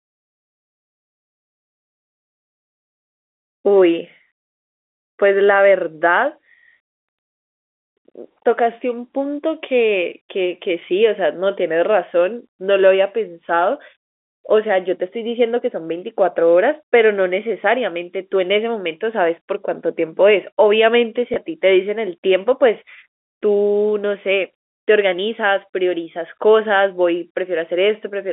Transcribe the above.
Uy, pues la verdad, tocaste un punto que, que, que sí, o sea, no tienes razón, no lo había pensado. O sea, yo te estoy diciendo que son 24 horas, pero no necesariamente tú en ese momento sabes por cuánto tiempo es. Obviamente, si a ti te dicen el tiempo, pues tú, no sé, te organizas, priorizas cosas, voy, prefiero hacer esto, prefiero